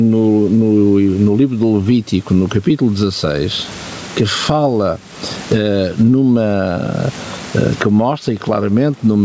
no, no, no, livro do Levítico, no capítulo 16, que fala numa eh, que mostra claramente numa,